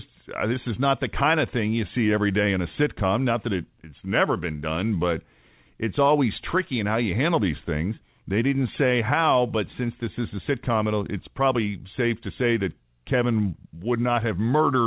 just uh, this is not the kind of thing you see every day in a sitcom. Not that it, it's never been done, but it's always tricky in how you handle these things. They didn't say how, but since this is a sitcom, it's probably safe to say that Kevin would not have murdered